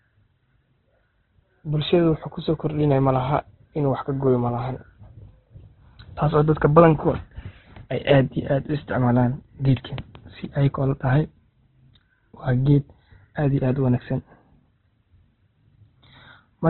Bulshada wuxu kusokordinayo malahan in u wax kagoyo moye taso ey dadka badankod ey aad iyo aad uisticmalan gedkan sidi ayagoo ladahan wa ged aad uwangsan